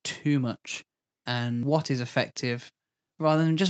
too much and what is effective rather than just ramming